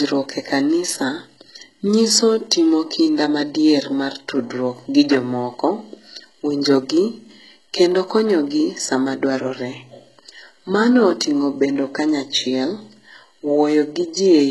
winjruok e kanisa nyiso timo kinda ma adier mar tudruok gi jomoko, winjo gi kendo konyogi sama dwarore. Mano otingo bedo kanyo achiel, wuoyo gi jii e